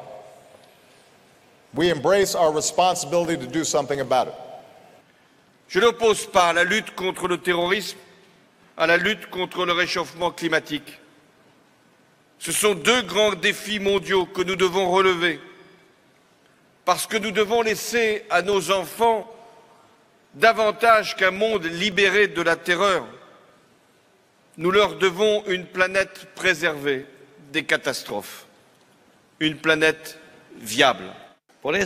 we embrace our responsibility to do something about it. Je n'oppose pas la lutte contre le terrorisme à la lutte contre le réchauffement climatique. Ce sont deux grands défis mondiaux que nous devons relever parce que nous devons laisser à nos enfants davantage qu'un monde libéré de la terreur. Nous leur devons une planète préservée des catastrophes, une planète viable. Por